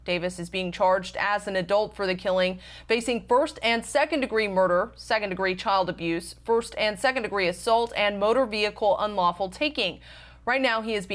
Davis is being charged as an adult for the killing, facing first and second degree murder, second degree child abuse, first and second degree assault, and motor vehicle unlawful taking. Right now, he is